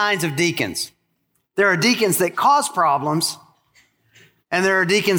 kinds of deacons. There are deacons that cause problems, and there are deacons